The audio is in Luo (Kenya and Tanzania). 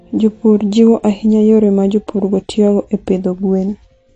Jopur jiwo ahinya yore ma jopurgo tiyogo e pidho gwen.